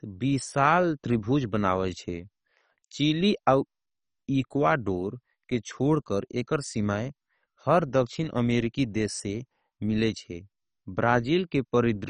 त्रिभूज आकर बनवाल रहल छे। ये चिली और एक्वाडोर के छोड़ कर। हर दक्षिण अमेरिका के देश से मिलेल रहे छे। ब्राजील के